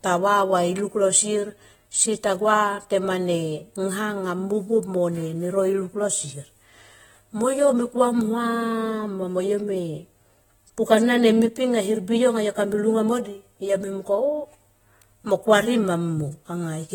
va, va iluk lo sier, sieta gua tema ne ngha nga mu buop mo ne no iluk lo sie. Mo yo me kuam vam ma mo yo me pukana ne me pi nga hermbi yo nga yo kame lunga modi yo me mung kone oh mo kuari ma anga ike